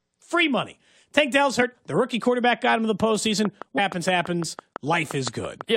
free money. Tank Dell's hurt. The rookie quarterback got him to the postseason. happens, happens life is good. Yeah,